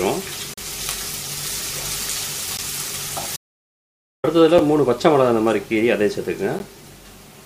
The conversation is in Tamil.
அடுத்ததில் மூணு பச்சை மிளகா இந்த மாதிரி கீறி அதே சேர்த்துக்கங்க